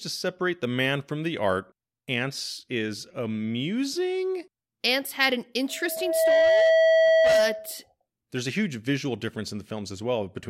to separate the man from the art, Antz is amusing Antz had an interesting story, but. There's a huge visual difference in the films as well between